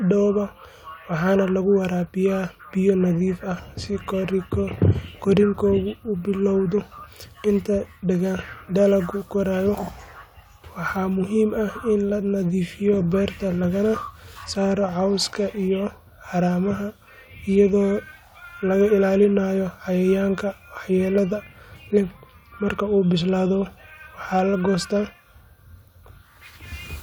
daboolaa waxaana lagu waraabiyaa biyo nadiif ah si korriinku u bilowdo. Inta dalaggu korayo waxaa muhiim ah in la nadiifiyo beerta lagana saaro cawska iyo haramaha iyadoo laga ilaalinayo cayayaanka waxyeelada leh. Marka uu bislaado waxaa la goostaa.